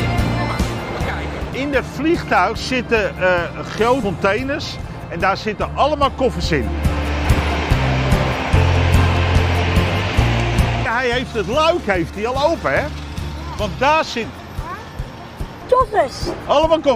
In het vliegtuig zitten eh, grote containers en daar zitten allemaal koffers in. hij heeft het luik heeft hij al open, hè? Want daar zitten Koffers. Allemaal